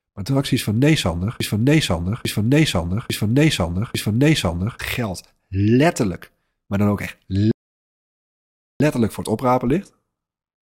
Maar toen had ik zoiets van, nee Sander. geld letterlijk, maar dan ook echt letterlijk voor het oprapen ligt.